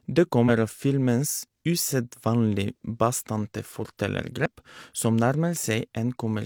Det kommer av filmens usedvanlig bastante fortellergrep, som nærmer seg en